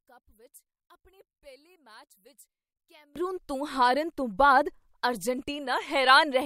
cup ਵਿੱਚ ਆਪਣੇ ਪਹਿਲੇ ਮੈਚ ਵਿੱਚ ਕੈਮਰੂਨ ਤੋਂ ਹਾਰਨ ਤੋਂ ਬਾਅਦ ਅਰਜਨਟੀਨਾ ਹੈਰਾਨ ਰਹਿ